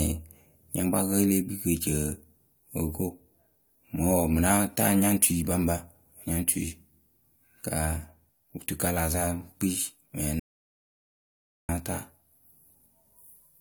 kɨnyaŋkpakǝ wǝ́ e lée kpii kɨ e ci o ko ŋmǝ wɔɔ ŋmǝ ŋ́ náa taa anyaŋtui baŋpa anyaŋtui kaa otukalayǝ sa yǝ kpii mǝ ǝyǝ ǝnɨ náa taa.